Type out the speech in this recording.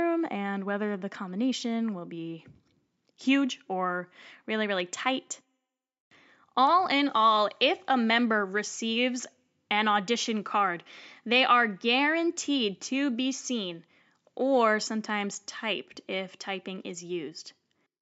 room and whether the combination will be huge or really, really tight. All in all, if a member receives an audition card, they are guaranteed to be seen or sometimes typed if typing is used